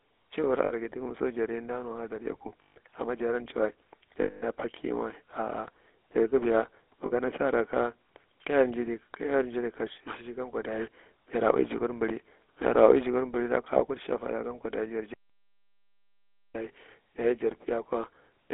civor aregi dogamso amdanuwaladar ɗai, amma jaran cuwa, sarada pakiwa a’a jargi biya makana sarak kuyar nji ɗai, kayar nji ɗai kuntshi shigankwa dayi jara ui juganɓahi, mayara ui jugunɓalilaka a kuɗ shafalagankwa dayi jar jadi pi akwa,